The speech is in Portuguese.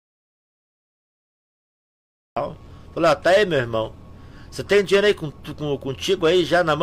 tal. Falei, ah, tá aí, meu irmão. Você tem dinheiro aí com, com, contigo aí já na